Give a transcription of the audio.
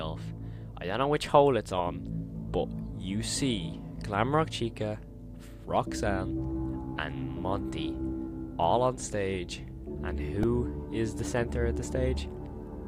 Golf, I don't know which hole it's on, but you see Glamrock Chica, Roxanne, and Monty all on stage, and who is the center of the stage?